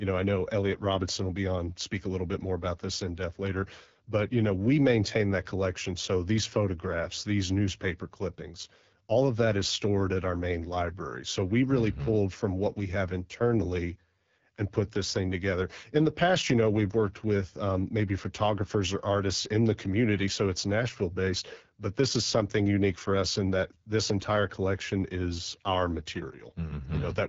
you know, I know Elliot Robinson will be on speak a little bit more about this in depth later. But you know, we maintain that collection. So these photographs, these newspaper clippings, all of that is stored at our main library. So we really mm-hmm. pulled from what we have internally and put this thing together. In the past, you know, we've worked with um, maybe photographers or artists in the community, so it's Nashville based, but this is something unique for us in that this entire collection is our material, mm-hmm. you know, mm-hmm. that